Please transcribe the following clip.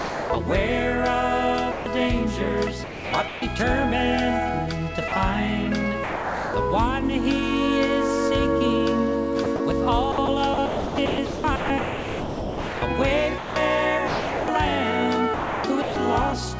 aware of the dangers, but determined to find the one he is seeking with all of his might, a wayfaring lamb who is lost